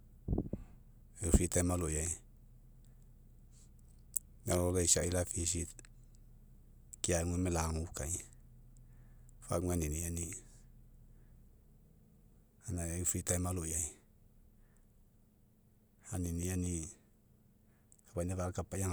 Eu aloiai, lalao laisai, la keague ma lagoukai, fou agu aniniani, ga eu oloiai. Aniniani, kapaina fakapai,